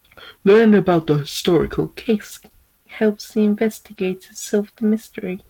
Learning about the historical case helps the investigators solve the mystery.